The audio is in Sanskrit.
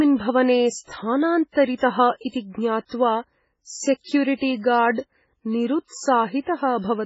भवने स्थानान्तरितः इति ज्ञात्वा सेक्युरिटिगार्ड् निरुत्साहितः अभवत्।